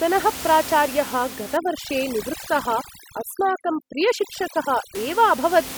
प्राचार्यः, गतवर्षे निवृत्तः अस्माकं प्रियशिक्षकः एव अभवत्,